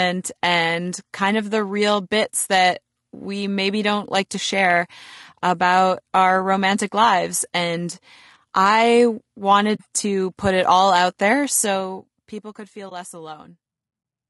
and kind of the real bits that we maybe don't like to share about our romantic lives. And I wanted to put it all out there so people could feel less alone.